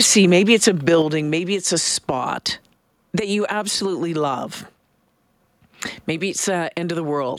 see? Maybe it's a building, maybe it's a spot that you absolutely love. Maybe it's the end of the world,